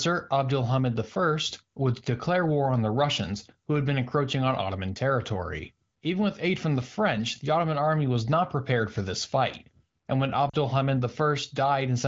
Abdulhamid I, would declare war on the Russians, who had been encroaching on Ottoman territory. Even with aid from the French, the Ottoman army was not prepared for this fight, and when Abdulhamid I died in